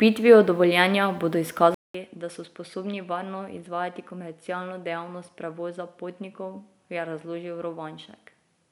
pridobitvijo dovoljenja bodo izkazali, da so sposobni varno izvajati komercialno dejavnost prevoza potnikov, je razložil Rovanšek.